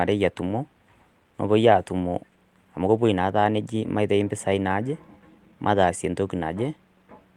aatumo, nepuoi aatum amu keppuoi naa netaa eji maitayu impisai naaje, mataasie entoki naje,